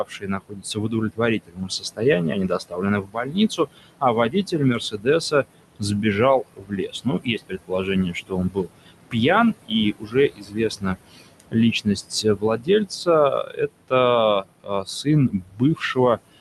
находятся в удовлетворительном состоянии, они доставлены в больницу, а водитель «Мерседеса» сбежал в лес лес. Ну, есть предположение, что он был пьян, и уже известна личность владельца. Это а, сын бывшего